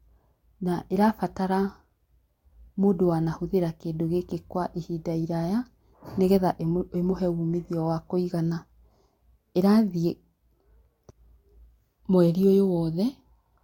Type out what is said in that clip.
na ĩrabatara mũndũ wanahũthĩra kĩndũ gĩkĩ kwa ihinda iraa nĩgetha ĩmũhe umithio wa kũigana. ĩrathiĩ mweri ũyũ wothe